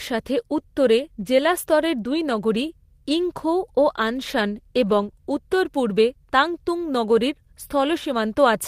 সাথে উত্তরে জেলা স্তরের দুই নগরী ইংখৌ ও আনশান এবং উত্তর পূর্বে তানতুং নগরীর স্থলসীমান্ত আছে।